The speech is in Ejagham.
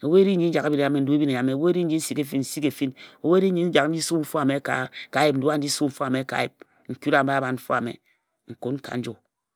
ebhu eri n jak ebhin ejame n jak ebhin ejame. ebhu e ri nji n sigha-efin n sighi efin. ebhu eri nji n jak n ji suu mfo ame ka ayip n dua n ji suu mfo ame ka njue. N kun ka njuee